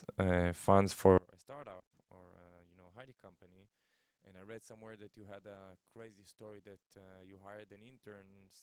uh, funds for a startup or a, uh, you know hiring company, and I read somewhere that you had a crazy story that uh, you hired an intern somewhere